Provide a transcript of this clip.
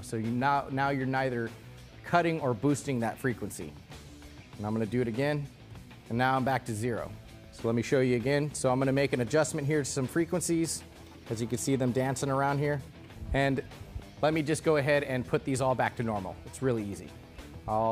So you now, now you're neither cutting or boosting that frequency. And I'm gonna do it again, and now I'm back to zero. So let me show you again. So I'm gonna make an adjustment here to some frequencies, as you can see them dancing around here. And let me just go ahead and put these all back to normal. It's really easy. All